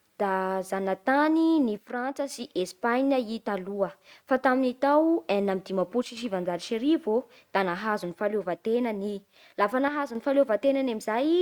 da zana-tanin'ny Frantsa sy Espagne i taloha. Fa tamin'ny tao enina amby dimampolo sy sivanjato sy arivo ô da nahazo ny fahaleovan-tenany i. Lafa nahazo ny fahaleovan-tenany amin'izay